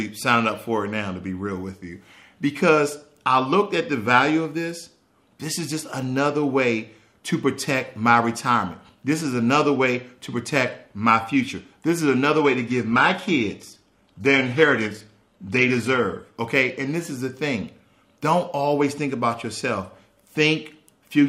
signing up for it now, to be real with you, because I looked at the value of this. This is just another way to protect my retirement. This is another way to protect my future. This is another way to give my kids their inheritance they deserve. Okay, and this is the thing. Don't always think about yourself. Think